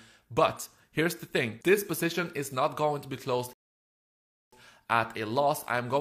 But here's the thing. This position is not going to be closed at a loss. I'm going